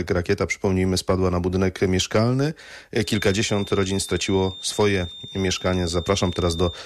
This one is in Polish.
Rakieta, przypomnijmy, spadła na budynek mieszkalny. E, kilkadziesiąt rodzin straciło swoje mieszkanie. Zapraszam teraz do